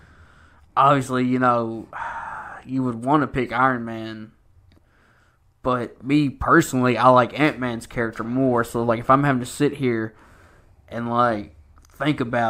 obviously, you know, you would want to pick Iron Man. But me personally, I like Ant Man's character more. So, like, if I'm having to sit here and, like, think about